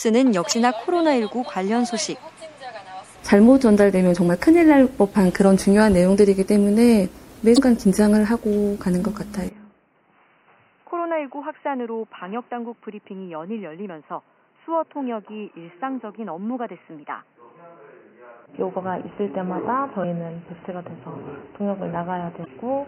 뉴스는 역시나 코로나19 관련 소식. 잘못 전달되면 정말 큰일 날 법한 그런 중요한 내용들이기 때문에 매 순간 긴장을 하고 가는 것 같아요. 코로나19 확산으로 방역 당국 브리핑이 연일 열리면서 수어 통역이 일상적인 업무가 됐습니다. 요거가 있을 때마다 저희는 배치가 돼서 통역을 나가야 되고